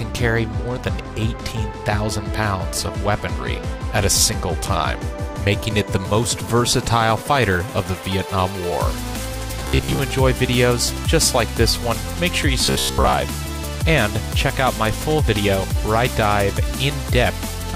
can carry more than 18,000 pounds of weaponry at a single time, making it the most versatile fighter of the Vietnam War. If you enjoy videos just like this one, make sure you subscribe and check out my full video where I dive in depth